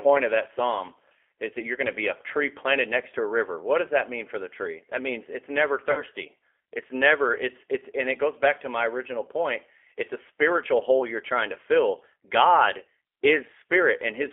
point of that psalm is that you're going to be a tree planted next to a river. What does that mean for the tree? That means it's never thirsty. It's never it's it's and it goes back to my original point. It's a spiritual hole you're trying to fill. God is spirit and his